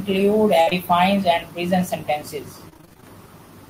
include heavy fines and prison sentences.